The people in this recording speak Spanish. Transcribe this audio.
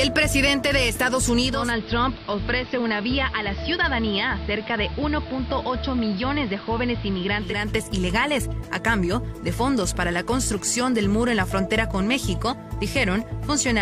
el presidente de Estados Unidos, Donald Trump, ofrece una vía a la ciudadanía a cerca de 1.8 millones de jóvenes inmigrantes ilegales a cambio de fondos para la construcción del muro en la frontera con México dijeron funcionarios